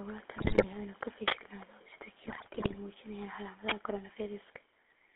lagula talinayaa inuu feejignaado oo is dejiyo haddii ay muujiyaan calaamadaha coronavirus.